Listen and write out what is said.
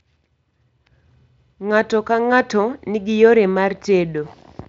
Ng'ato ka ng'ato nigi yore mar tedo